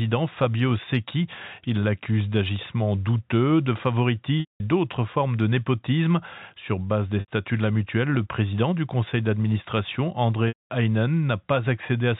Fabio Secchi. Ils l'accusent d'agissements douteux, de favoritisme d'autres formes de népotisme. Sur base des statuts de la mutuelle, le président du conseil d'administration, André Heinen, n'a pas accédé à